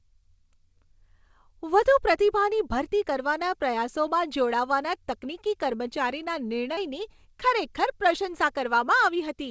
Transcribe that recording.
વધુ પ્રતિભાની ભરતી કરવાના પ્રયાસોમાં જોડાવાના તકનીકી કર્મચારીના નિર્ણયની ખરેખર પ્રશંસા કરવામાં આવી હતી.